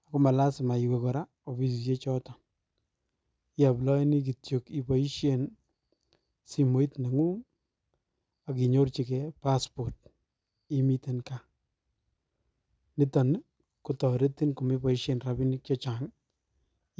malasima iwe ofisisiek choton. Itieme kityok iboishie simoit ak inyorchige passport imiten gaa. Niton kotoreti komeboishien rabinik chechang